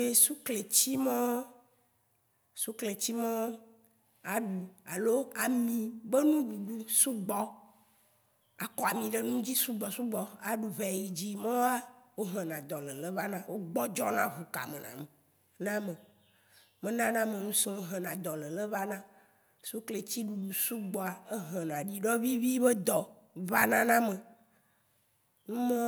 suklétsima suklétsima a ɖu alo ami bé nuɖuɖu sugbɔ, akɔ ami ɖé nudzi sugbɔ sugbɔ, a ɖu vèyi dzi mawoa, wo hĩna ɖɔlélé vana, wo gbɔdzɔna hũkame ne mi. Na ame. Me nana ame ŋ'sĩo, e hĩna ɖolele vana. Suklétsi ɖuɖu sugbɔa, e hĩna adiɖɔ vivi bé ɖɔ vana na ame. Numawoe